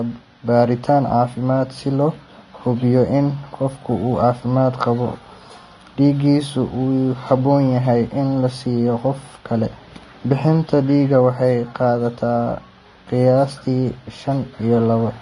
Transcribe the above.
baaritaan caafimaad si loo hubiyo in qofku uu caafimaad qabo oo dhiiggiisu uu ku habboon yahay in la siiyo qof kale. Bixinta dhiigga waxay qaadataa qiyaastii shan